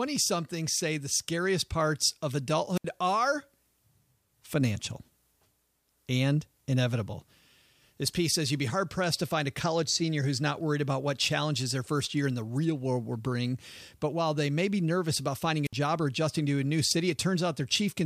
somethings say the scariest parts of adulthood are financial and inevitable. This piece says you'd be hard pressed to find a college senior who's not worried about what challenges their first year in the real world will bring. But while they may be nervous about finding job or adjusting to a new city, it turns out their chief